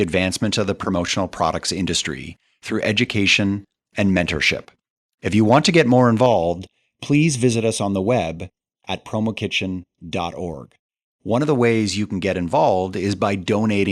advancement of the promotional products industry through education and mentorship. If you want to get more involved, please visit us on the web at promokitchen.org. One of the ways you can get involved is by donating